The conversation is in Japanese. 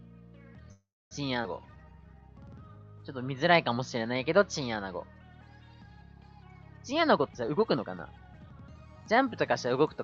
チンアゴ。ちょっと見づらいかもしれないけど、チンアナゴ。チンアナゴってさ、動くのかなジャンプとかしたら動くと